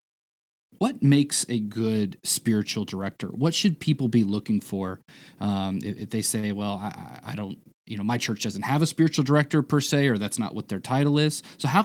What makes a good spiritual director? What should people be looking for um, if, if, they say, well, I, I don't, you know, my church doesn't have a spiritual director per se, or that's not what their title is? So, how